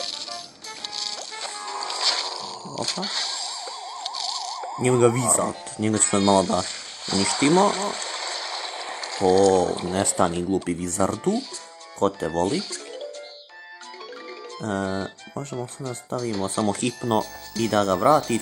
Opa. Njega Wizard. Njega ćemo malo da uništimo. To ne stani glupi Wizardu. Ko te voli. E, možemo se stavimo samo hipno i da ga vrati i